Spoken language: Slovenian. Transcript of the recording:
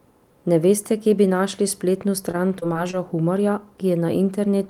Ne veste, kje bi našli spletno stran Tomaža Humarja, ki je na internetu